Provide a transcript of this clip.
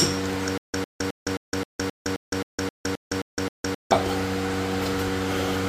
up.